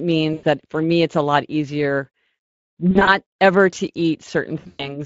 means that for me, it's a lot easier not ever to eat certain things